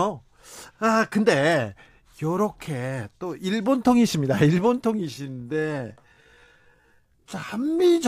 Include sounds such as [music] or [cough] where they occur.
아, 근데 요렇게 또 일본 통이십니다. [laughs] 일본 통이신데 한미